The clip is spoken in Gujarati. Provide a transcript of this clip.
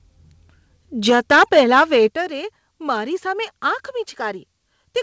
જતા પહેલાં વેઈટરે મારી સામે આંખ મીંચકારી. તે